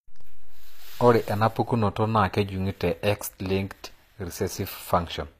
Ore enapukunoto naa kejungi te X linked recessive fashion.